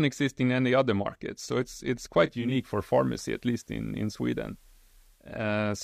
exist in any other market. So it's it's quite unique for pharmacy, at least in in Sweden. Uh,